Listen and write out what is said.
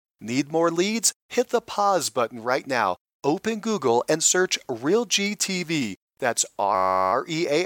Need more leads? Hit the pause button right now. Open Google and search RealGTV. That's R E A